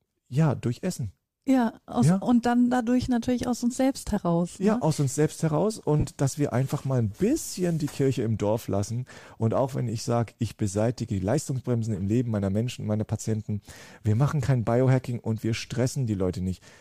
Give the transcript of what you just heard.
Ja, durch Essen ja, aus, ja, und dann dadurch natürlich aus uns selbst heraus. Ne? Ja, aus uns selbst heraus und dass wir einfach mal ein bisschen die Kirche im Dorf lassen. Und auch wenn ich sage, ich beseitige die Leistungsbremsen im Leben meiner Menschen, meiner Patienten, wir machen kein Biohacking und wir stressen die Leute nicht,